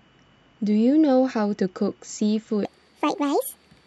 do you know how to cook Seafood Fried Rice